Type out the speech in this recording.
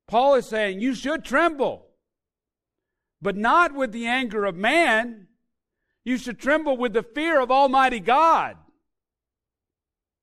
Paul is saying you should tremble, but not with the anger of man. You should tremble with the fear of Almighty God.